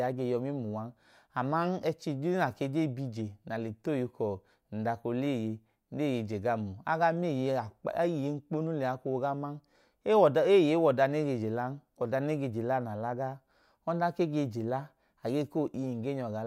ge yọ mẹmluwan aman ẹchi duu nake ge bi ije na le to ohi kọọ ndako leeye beeye jega, aga meeye eeye enkponyu lẹya akoo gaa man, eyee maa laga. Ọnda ke jela, age ko ii ngee nyọ ga